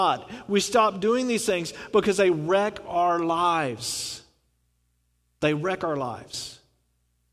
God. We stop doing these things because they wreck our lives. They wreck our lives.